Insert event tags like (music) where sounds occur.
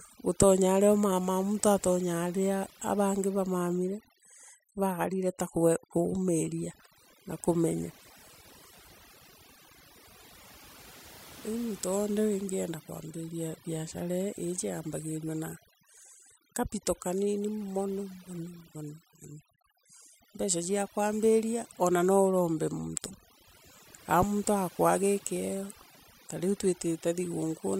gutonya aria umamaa muntu atonyaa ria a bangi bamamire bakarire ta kwa kuumuria na kumenya (hesitation) Ria muntu wonthe wingene na kuambiiria biashara iiyi yaambagiirua na capital kaniini mono mono mono mono mbeea cia kuambiria ona noa urombe muntu kaa muntu gi kiewa kaa riu tuitiite thigunkune